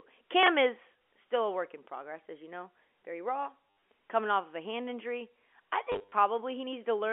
Cam is still a work in progress, as you know, very raw, coming off of a hand injury. I think probably he needs to learn